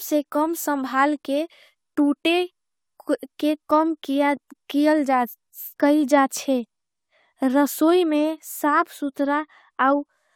से। कम संभाल के तूटे के कम काईल जाएचे रसोय में। साप सुत्रा अव